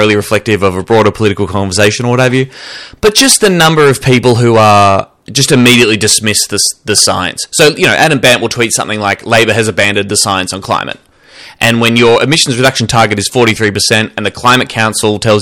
reflective of a broader political conversation or what have you. But just the number of people who are just immediately dismiss this the science. So you know, Adam Bandt will tweet something like, "Labor has abandoned the science on climate," And when your emissions reduction target is 43% and the Climate Council tells